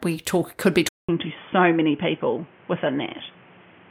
We talk, could be talking to so many people within that.